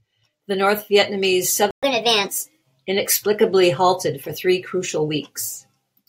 The North Vietnamese southern advance inexplicably halted for three crucial weeks.